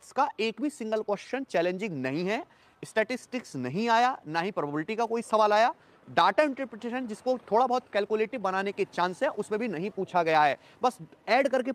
का एक भी सिंगल क्वेश्चन चैलेंजिंग नहीं है स्टैटिस्टिक्स नहीं आया ना ही प्रोबेबिलिटी का कोई सवाल आया डाटा इंटरप्रिटेशन जिसको थोड़ा बहुत कैलकुलेटिव बनाने के चांस है उसमें भी नहीं पूछा गया है बस ऐड करके